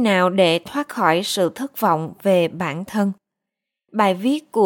nào để thoát khỏi sự thất vọng về bản thân? Bài viết của